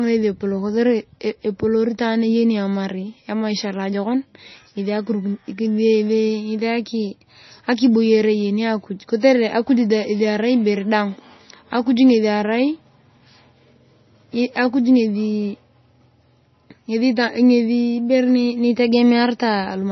kongina ngesi epoolor itaani emaisha luajokon ngesi akiboyore iyeni akiy kotere akiy ngesi arai nitegemiaritae